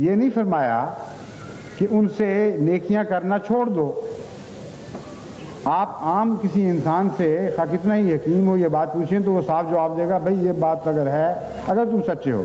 ये नहीं फरमाया कि उनसे नेकियां करना छोड़ दो आप आम किसी इंसान से खा हाँ, कितना ही यकीन हो ये बात पूछें तो वो साफ जवाब देगा भाई ये बात अगर है अगर तुम सच्चे हो